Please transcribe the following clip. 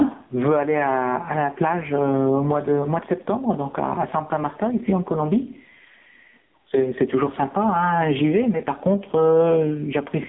veut aller à, à la plage euh, au mois de, au mois de septembre, donc à, à Santa Marta, ici en Colombie. C'est c'est toujours sympa, hein, j'y vais, mais par contre, euh, j'apprécie